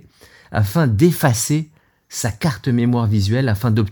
afin d'effacer sa carte mémoire visuelle afin